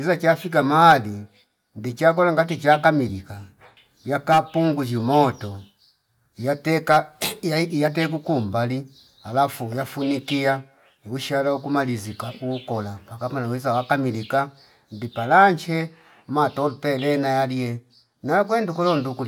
izo chafika mali ndichakulo ngati chaka milika yaka punguziwa moto iyateka iyaili yatekuku mbali alafu yafunikia uwishalo kumalizi kakku kola kanka maluwiza akamilika ndipalanche umatope lene yaliye nayokwe ndukulo ndukulima